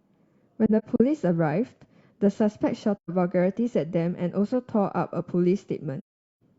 when the police arrived the suspect shouted vulgarities at them and also tore up a police statement